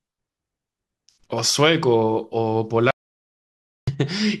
o sueco, o polaco.